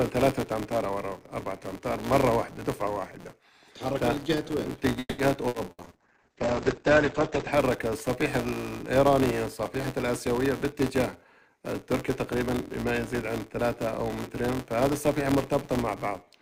ثلاثة أمتار أو أربعة أمتار مرة واحدة دفعة واحدة تحرك ف... لجهة وين؟ لجهة أوروبا فبالتالي قد تتحرك الصفيحة الإيرانية الصفيحة الآسيوية باتجاه آه، تركيا تقريبا ما يزيد عن ثلاثة أو مترين فهذه الصفيحة مرتبطة مع بعض